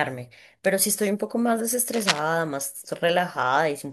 Pero si estoy un poco más desestresada, más relajada y